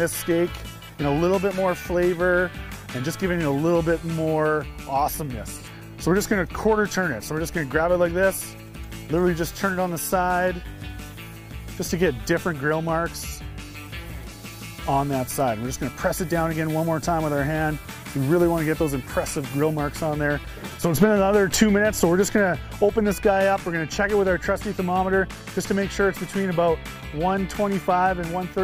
this steak in a little bit more flavor and just giving it a little bit more awesomeness. So we're just gonna quarter turn it. So we're just gonna grab it like this, literally just turn it on the side, just to get different grill marks on that side. We're just gonna press it down again one more time with our hand, you really want to get those impressive grill marks on there. So it's been another two minutes, so we're just gonna open this guy up. We're gonna check it with our trusty thermometer just to make sure it's between about 125 and